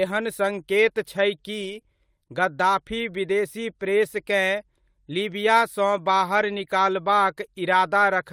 एहन सङ्केत छै कि गद्दाफी विदेशी प्रेसकेँ लीबियासँ बाहर निकालबाक इरादा